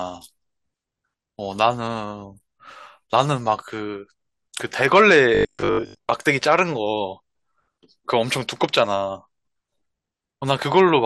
어, 나는, 나는 막 그, 그 대걸레 그 막대기 자른 거, 그거 엄청 두껍잖아. 어, 나 그걸로